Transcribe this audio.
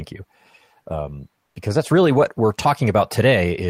you. Um, because that's really what we're talking about today.